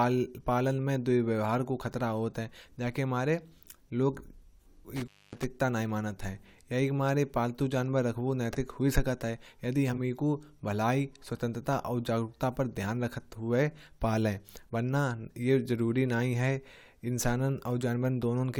और पालन में दुर्व्यवहार को खतरा होता है। ना कि हमारे लोग नैतिकता नहीं माना था। हमारे पालतू जानवर रखबू नैतिक हुई सकता है। यदि हमें स्वतंत्रता और जागरूकता पर ध्यान रख। वो पायलट बनना ये जरूरी नहीं है इंसान और जानवर दोनों